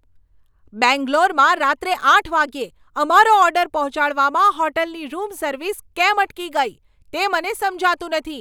બેંગ્લોરમાં રાત્રે આઠ વાગ્યે અમારો ઓર્ડર પહોંચાડવામાં હોટેલની રૂમ સર્વિસ કેમ અટકી ગઈ, તે મને સમજાતું નથી.